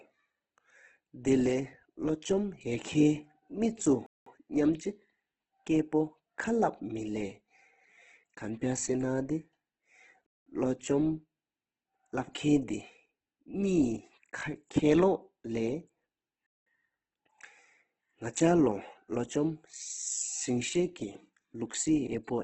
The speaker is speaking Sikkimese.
ལུགས་སྲེག་ཅྲ་ཆིག་ལོ་སྒོ་ལུག་དུབ་གཟོ་ཁ་གཏད་དང་ལོ་འཆོམ་ཧ་ཁང་མེ་པྷེ་ལོ་ཁང་པ་སེ་ན་དེ་ལོ་འཆོམ་ལབ་ཁང་དེ་སྐེ་སྒུ་སྒེར་ནག་ཆ་ལུག་སྒྱུད་ཤ་ཀེ་ལུག་སི་ཧ་སྐྱོཔ་ཨིན།